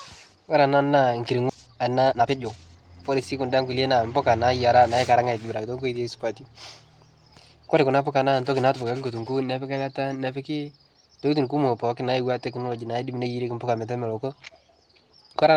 Ore enaa naa enkirng'o ena napejo, ore sii kuda kulie na mpuka nayiera naikarng'a aitobiraki too wejitiin supati. Koree kuna puka naa ntokitin na tipikaki nkitunkuu, nepiki eilata nepiki tokitin pookin kumok nayawua technology, naidim niyiereki mpuka metameloko. Koree